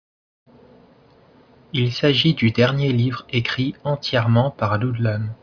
Il s'agit du dernier livre écrit entièrement par Ludlum.